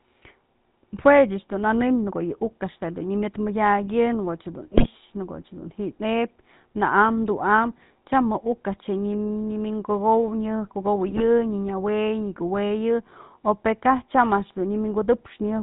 Jue ëch dun nënem në ko'o yë uk a'ax dun nyëmët mëdyakyë në ko'o dun i'ixë në ko'o dun ji'i ebyë në'am tu'am tyam mëjk uk a'ax wi'inkukow nyjajkukoweyi, nyënëwey nyukuweyë o pë tyam a'ax dun nyawëkutëpxëyë